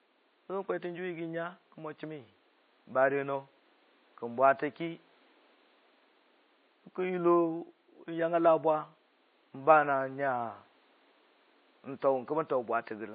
kə bən kwaitən jʊwi yɨgii nya mo chii mi bare no kən bwatə ki, kə ka yulo yang a labwa, ba na nya, nya yəng kə bən taʊ bwata gərəng,